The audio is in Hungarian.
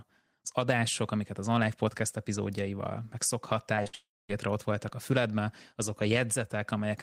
az adások, amiket az online podcast epizódjaival megszokhattál, és hétre ott voltak a füledben, azok a jegyzetek, amelyek